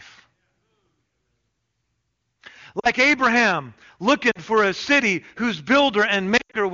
life. Like Abraham looking for a city whose builder and maker